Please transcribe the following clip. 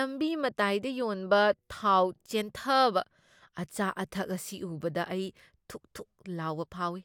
ꯂꯝꯕꯤ ꯃꯇꯥꯏꯗ ꯌꯣꯟꯕ ꯊꯥꯎ ꯆꯦꯟꯊꯕ ꯑꯆꯥ ꯑꯊꯛ ꯑꯁꯤ ꯎꯕꯗ ꯑꯩ ꯊꯨꯛ ꯊꯨꯛ ꯂꯥꯎꯕ ꯐꯥꯎꯢ꯫